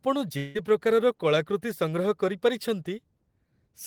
ଆପଣ ପ୍ରକାରର କଳାକୃତି ସଂଗ୍ରହ କରିପାରିଛନ୍ତି,